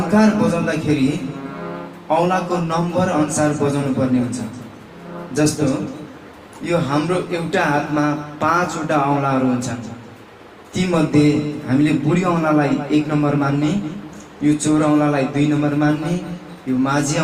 अलङ्कार बजाउँदाखेरि औलाको नम्बर अनुसार बजाउनु पर्ने हुन्छ जस्तो यो हाम्रो एउटा हातमा पाँचवटा औँलाहरू हुन्छन् तीमध्ये हामीले बुढी औँलालाई एक नम्बर मान्ने यो चोर औँलालाई दुई नम्बर मान्ने यो माझी